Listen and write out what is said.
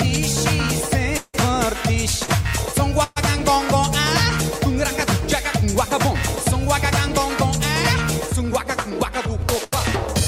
Din